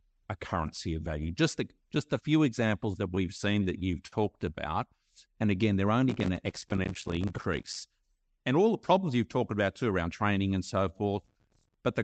a currency of value. Just the just the few examples that we've seen that you've talked about, and again, they're only going to exponentially increase. And all the problems you've talked about too around training and so forth. But the